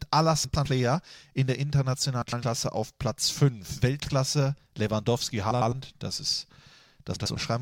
Alassane Player in der internationalen Klasse auf Platz 5. Weltklasse, Lewandowski, Haaland, das ist, das unterschreiben